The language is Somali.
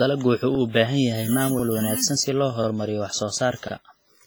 Dalaggu wuxuu u baahan yahay maamul wanaagsan si loo horumariyo wax soo saarka.